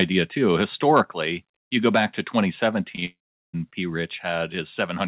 idea too, historically, you go back to 2017 P. Rich had his 700